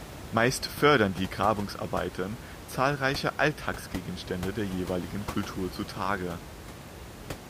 Meist fördern die Grabungsarbeiten zahlreiche Alltagsgegenstände der jeweiligen Kultur zutage.